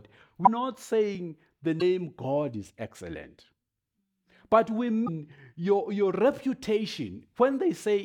we not saying the name God is excellent. But we mean your, your reputation. When they say